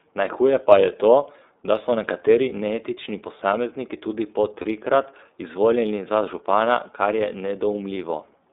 Najhuje pa je to, da so nekateri neetični posamezniki tudi po trikrat izvoljeni za župana, kar je nedoumljivo.